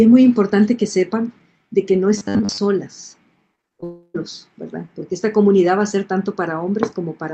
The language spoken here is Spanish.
es muy importante que sepan de que no están solas o solos, ¿verdad? Porque esta comunidad va a ser tanto para hombres como para